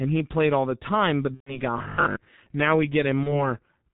and he played all the time, but got hurt. Now we get a more